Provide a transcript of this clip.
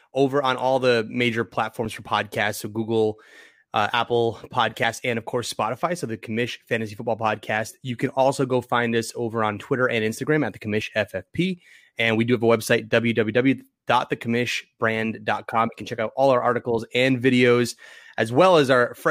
over on all the major platforms for podcasts. So Google, uh, Apple Podcast, and of course Spotify. So the Commish Fantasy Football Podcast. You can also go find us over on Twitter and Instagram at the Commish FFP. And we do have a website, www.thecommishbrand.com. You can check out all our articles and videos, as well as our fresh